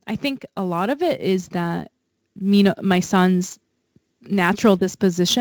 I think a lot of it is that me, my son's natural disposition